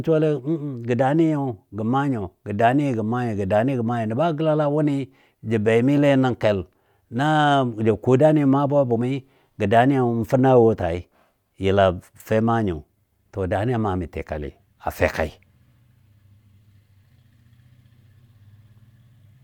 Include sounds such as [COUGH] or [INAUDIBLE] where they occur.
suwalegɔ n n gɔ danɨ gən maa nyɔ gə daanɨ gən maa nyɔ, gə daanɨ gən maa nyɔ. nəba gəlala wʊni ja be mile nən kel na ja ko daani mə maabɔ a bʊmi, gə daani n fə naa wo tai fe maa nyɔ, to daani a maa mi tikali a fɛkai, [NOISE]